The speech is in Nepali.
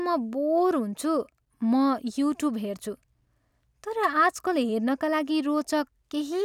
म बोर हुन्छु, म युट्युब हेर्छु। तर आजकल हेर्नका लागि रोचक केही